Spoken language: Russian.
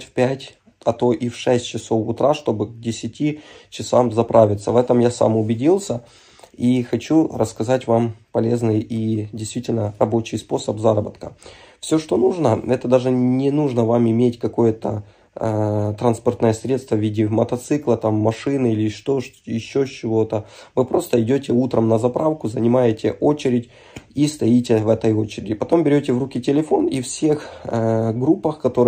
в 5 а то и в 6 часов утра, чтобы к 10 часам заправиться. В этом я сам убедился. И хочу рассказать вам полезный и действительно рабочий способ заработка. Все, что нужно, это даже не нужно вам иметь какое-то Э, транспортное средство в виде мотоцикла, там, машины или что, еще чего-то. Вы просто идете утром на заправку, занимаете очередь и стоите в этой очереди. Потом берете в руки телефон и всех э, группах, которые